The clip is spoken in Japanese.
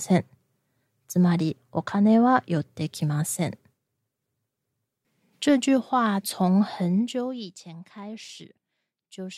せん。つまり、お金は寄ってきません。这句话从很久以前开始，就